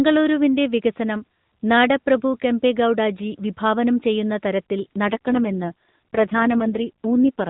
ബെംഗളൂരുവിന്റെ വികസനം നാടപ്രഭു കെംപഗൗഡ ജി വിഭാവനം ചെയ്യുന്ന തരത്തിൽ നടക്കണമെന്ന് പ്രധാനമന്ത്രി ഊന്നിപ്പറഞ്ഞു.